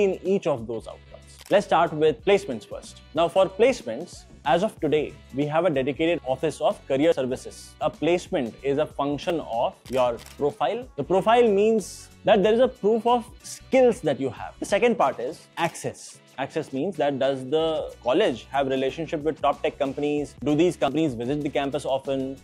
in each of those outcomes. Let's start with placements first. Now for placements, as of today, we have a dedicated office of career services. A placement is a function of your profile. The profile means that there is a proof of skills that you have. The second part is access. Access means that does the college have relationship with top tech companies? Do these companies visit the campus often?